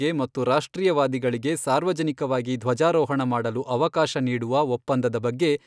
ಮತ್ತು ರಾಷ್ಟ್ರೀಯವಾದಿಗಳಿಗೆ ಸಾರ್ವಜನಿಕವಾಗಿ ಧ್ವಜಾರೋಹಣ ಮಾಡಲು ಅವಕಾಶ ನೀಡುವ ಒಪ್ಪಂದದ ಬಗ್ಗೆ